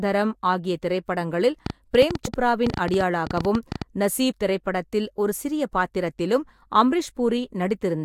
தரம் ஆகிய திரைப்படங்களில் பிரேம் சோப்ராவின் அடியாளாகவும், நஸீப் திரைப்படத்தில் ஒரு சிறிய பாத்திரத்திலும் அமரீஷ் பூரி நடித்திருந்தார்.